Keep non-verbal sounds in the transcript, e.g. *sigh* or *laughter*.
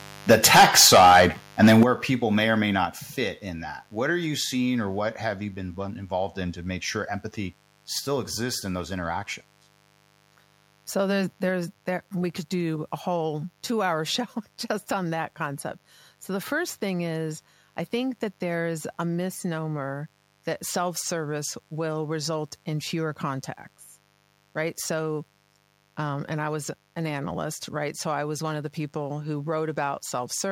the tech side and then where people may or may not fit in that? What are you seeing or what have you been involved in to make sure empathy still exists in those interactions? So there's there's there we could do a whole two hour *laughs* show just on that concept. So the first thing is I think that there's a misnomer that self service will result in fewer contacts, right? So, um, and I was an analyst, right? So I was one of the people who wrote about self